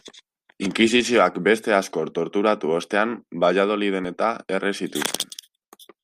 Inkisizioak beste asko torturatu ostean Valladoliden-eta erre zituzten.